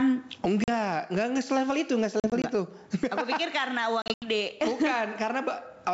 enggak enggak enggak selevel itu enggak selevel enggak. itu aku pikir karena uangnya gede bukan karena